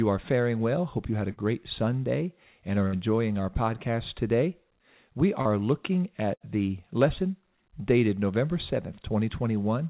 you are faring well. Hope you had a great Sunday and are enjoying our podcast today. We are looking at the lesson dated November 7th, 2021,